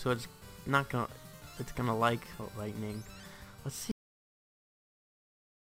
So it's not gonna. It's gonna like lightning. Let's see.